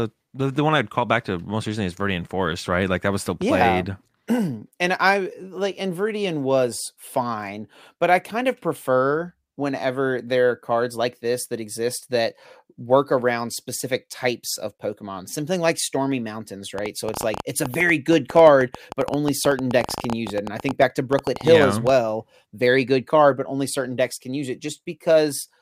the, the one I'd call back to most recently is Verdian Forest, right? Like that was still played. Yeah. and I like and Verdian was fine, but I kind of prefer whenever there are cards like this that exist that work around specific types of Pokemon, something like Stormy Mountains, right? So it's like it's a very good card, but only certain decks can use it. And I think back to Brooklet Hill yeah. as well, very good card, but only certain decks can use it just because